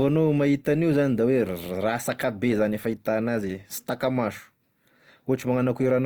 vao anao mahita an'io zany da hoe raha zakabe zany e fahitan'azy e sy taka-maso, ohatra magnano akone